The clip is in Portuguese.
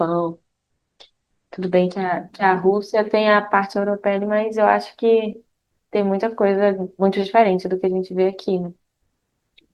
Japão. Tudo bem que a, que a Rússia tem a parte europeia, mas eu acho que tem muita coisa muito diferente do que a gente vê aqui, né?